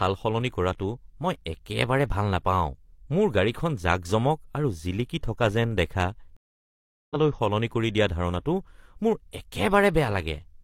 সাল-সলনি কৰাটো মই একেবাৰে ভাল নাপাওঁ। মোৰ গাড়ীখন জাকজমক আৰু জিলিকি থকা যেন দেখা এটালৈ সলনি কৰি দিয়া ধাৰণাটো মোৰ একেবাৰে বেয়া লাগে।